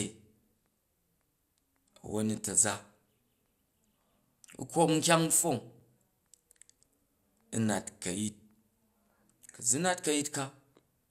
non n taza u kok nk yang pfwong u nat ka̱yit, ku zu nat ka̱yit ka